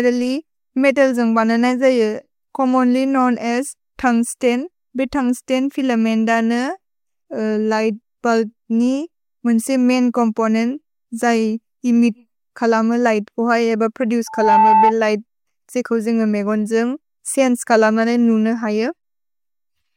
Generally metal जन्ग् बन न जये, चोम्मोन्ल्य् क्नोव्न् अस् तुन्ग्स्तेन्, बिअ तुन्ग्स्तेन् फिलमेन्त न लिघ्त् बुल्ब् नि मन्से मैन् चोम्पोनेन्त् जये, एमित् कलम लिघ्त् ओ है एब प्रोदुचे कलम बिअ लिघ्त् त्सेको जन्गे मेगोन् जन्ग् सेन्से कलम न नुन है यो।